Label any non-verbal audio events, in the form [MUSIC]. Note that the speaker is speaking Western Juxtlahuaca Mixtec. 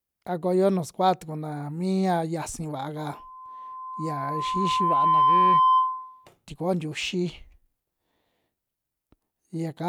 a ko yo nuu sukuaa tukuna mia yasin vaaka, yia xixi vaana ku tikojo [NOISE] ntiuxi ya